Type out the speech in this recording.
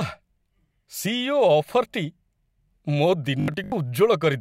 CEO. ଅଫର୍‌ଟି ମୋ ଦିନଟିକୁ ଉଜ୍ଜ୍ୱଳ